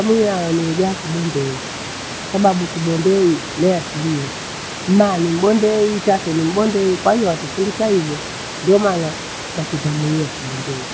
ntamuya ni lugha ya kibondei, kwasababu kibondei neasili yetu. Maa ni mbondei tate ni mbondei kwahiyo watufundisha hivo. Ndio maana tatemiia kibondei.